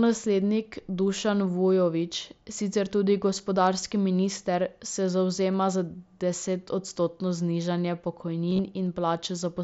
naslednik Dušan Vujović, sicer tudi gospodarski minister, se zavzema za desetodstotno znižanje pokojnin in plač